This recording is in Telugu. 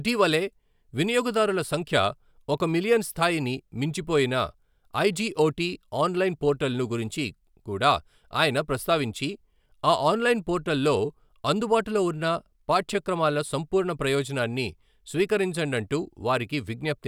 ఇటీవలే వినియోగదారుల సంఖ్య ఒక మిలియన్ స్థాయిని మించిపోయిన ఐజీఓటీ ఆన్లైన్ పోర్టల్ ను గురించి కూడా ఆయన ప్రస్తావించి, ఆ ఆన్లైన్ పోర్టల్ లో అందుబాటులో ఉన్న పాఠ్యక్రమాల సంపూర్ణ ప్రయోజనాన్ని స్వీకరించండంటూ వారికి విజ్ఞప్తిని